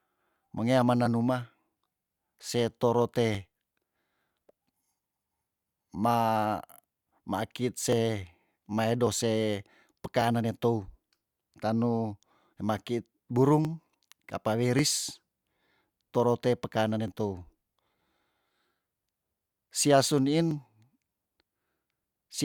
mengea mana numah se toro te ma- maakit se maedo se pekanen ne teu tanu emakit burung ka apa weris toro te pekanen ne tou si asu niin si